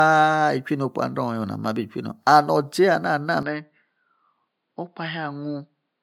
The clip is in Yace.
waa ichui nopu adung ya onu na ma abiichuina and otsie ana me okpahe angung